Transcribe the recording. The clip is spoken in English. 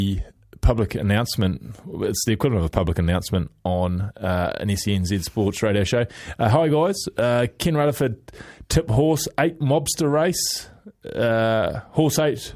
public announcement. It's the equivalent of a public announcement on uh, an SENZ Sports radio show. Uh, hi, guys. Uh, Ken Rutherford, tip horse, eight mobster race. Uh, horse eight,